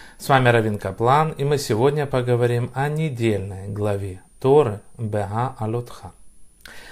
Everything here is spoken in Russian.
С вами Равин Каплан, и мы сегодня поговорим о недельной главе Торы Беа Алутха.